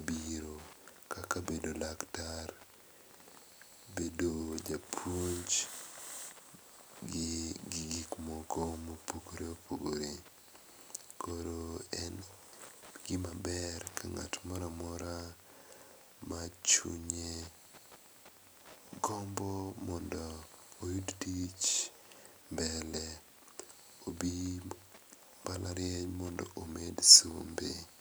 birokaka bedo laktar, bedo japuonj gi gik moko moogore opogore. Koro en gima ber ka ng'ato moro amora machunye gombo mondo oyud tich mbele obi mbalariany mondo omed sombe.